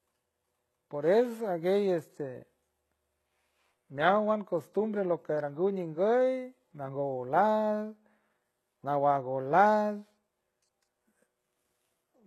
por eso aguey este meowan costumbre lo que arangu ngoy nango ñulaw nawagolaw